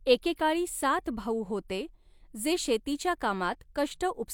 एकेकाळी सात भाऊ होते, जे शेतीच्या कामात कष्ट